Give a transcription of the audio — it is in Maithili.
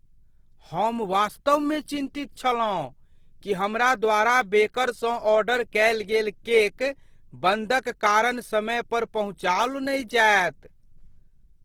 हम वास्तवमे चिन्तित छलहुँ कि हमरा द्वारा बेकरसँ ऑर्डर कएल गेल केक बन्दक कारण समय पर पहुँचाओल नहि जाएत।